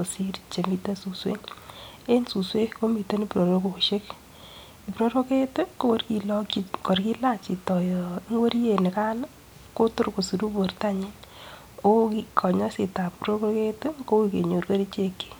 kosir chemiten suswek en suswek komiten ibrorokoshek, ibroroket tii ko kor kiloki kor kilach chito ingoriet nikan nii Kotor kosiru bortanyin okonyoisetsb broroket kou kenyor kerichek chik